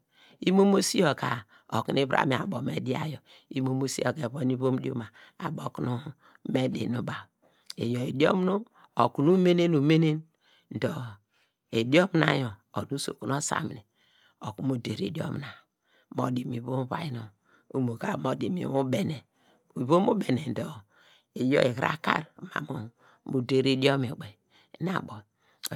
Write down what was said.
imomosi yor ka, okunu ivuram yor abo okunu me dia yor, imomosi ka evon ivom dioma abo okunu me di inu baw, iyor idiom nu okunu umenen umenen dor idiom na yor onu usokun osamine okunu mo der idiom na mo di mu wom uvai nonw imo ka modi mu ubene, uvom ubene dor iyor ihrar kar ma mu, mu der idiom kpeyi nu abo